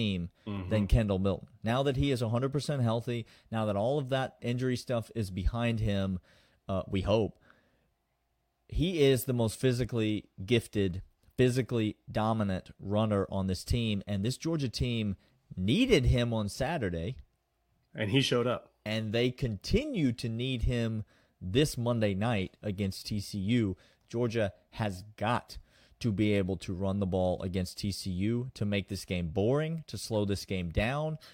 team mm-hmm. than Kendall Milton. Now that he is 100% healthy, now that all of that injury stuff is behind him, uh, we hope, he is the most physically gifted physically dominant runner on this team. And this Georgia team needed him on Saturday. And he showed up. And they continue to need him this Monday night against TCU. Georgia has got to be able to run the ball against TCU to make this game boring, to slow this game down,